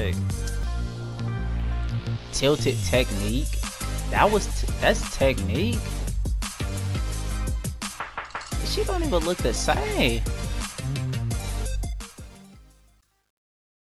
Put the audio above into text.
Tilted Teknique. That was that's Teknique. She don't even look the same.